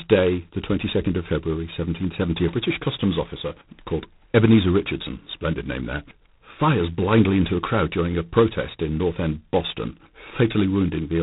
day, the 22nd of February 1770, a British customs officer called Ebenezer Richardson, splendid name there, fires blindly into a crowd during a protest in North End, Boston, fatally wounding the